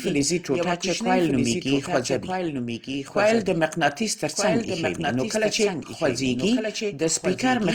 یوه کوچنۍ فلزي ټوټه چې کوایل نومېږي خوځوي. کوایل د مقناطیس ترڅنګ ایښی وي. نو کله چې خوځېږي،